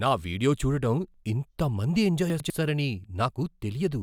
నా వీడియో చూడడం ఇంత మంది ఎంజాయ్ చేస్తారని నాకు తెలియదు!